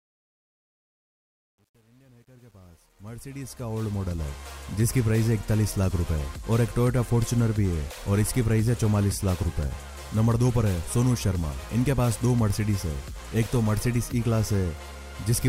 Mercedes E e class mister Indian hacker के पास Mercedes का ओल्ड मॉडल है जिसकी प्राइस है इकतालीस लाख रुपए और एक टोयोटा फॉर्चुनर भी है और इसकी प्राइस है चौवालीस लाख रुपए नंबर दो पर है सोनू शर्मा इनके पास दो मर्सिडीज है एक तो मर्सिडीज ई e क्लास है जिसकी